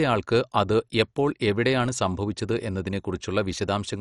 അയച്ചയാൾക്ക് അത് എപ്പോൾ എവിടെയാണ് സംഭവിച്ചത് എന്നതിനെക്കുറിച്ചുള്ള വിശദാംശങ്ങൾ